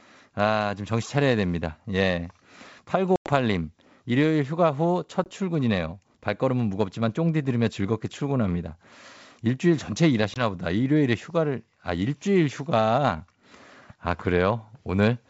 아, 지금 정신 차려야 됩니다. 예. 8958님. 일요일 휴가 후 첫 출근이네요. 발걸음은 무겁지만 쫑디 들으며 즐겁게 출근합니다. 일주일 전체 일하시나 보다. 일요일에 휴가를, 아, 일주일 휴가. 아, 그래요? 오늘?